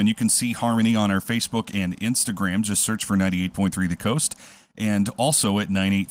And you can see Harmony on our Facebook and Instagram. Just search for 98.3 The Coast and also at